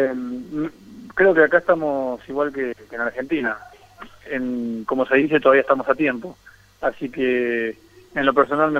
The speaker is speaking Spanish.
creo que acá estamos igual que, en Argentina. En, como se dice, todavía estamos a tiempo. Así que en lo personal me